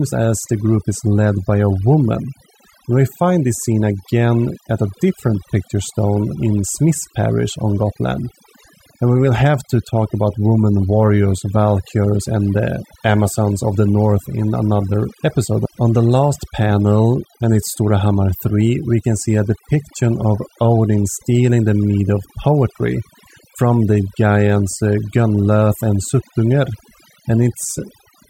as the group is led by a woman. And we find this scene again at a different picture stone in Smith's parish on Gotland. And we will have to talk about women warriors, Valkyrs, and the Amazons of the North in another episode. On the last panel, and it's Hammer 3, we can see a depiction of Odin stealing the mead of poetry from the giants uh, Gunlöth and Suttunger. And it's